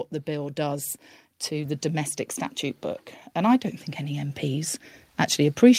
the bill does to the domestic statute book. And I don't think any MPs actually